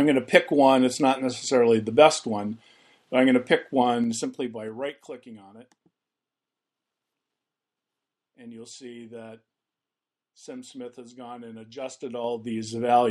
I'm going to pick one. It's not necessarily the best one. But I'm going to pick one simply by right-clicking on it. And you'll see that SimSmith has gone and adjusted all these